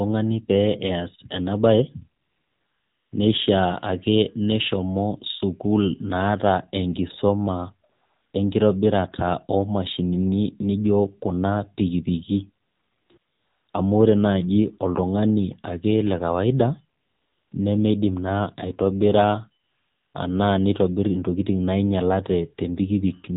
oltung'ani pee eas enabae, neishaa ake neshomo sukuul naata enkisuma enkitobirata omashinini nijo kuna pikipiki. Amu ore naji oltung'ani ake le kawaida, nemeidim naa aitobira anaa nitobir intokiting nainyalate tempikipik